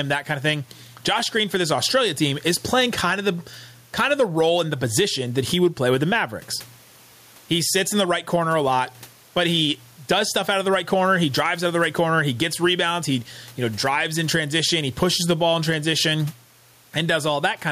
That kind of thing. Josh Green for this Australia team is playing kind of the kind of the role and the position that he would play with the Mavericks. He sits in the right corner a lot, but he does stuff out of the right corner. He drives out of the right corner. He gets rebounds. He, you know, drives in transition. He pushes the ball in transition and does all that kind